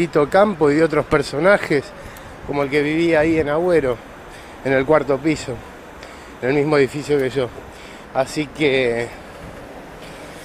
Campo y de otros personajes, como el que vivía ahí en Agüero, en el cuarto piso, en el mismo edificio que yo. Así que